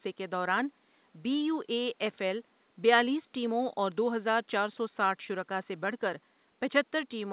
عرصے کے دوران B U A F L بیالیس ٹیموں اور دو ہزار چار سو سٹھ شرکاء سے بڑھ کر پچہتر ٹیموں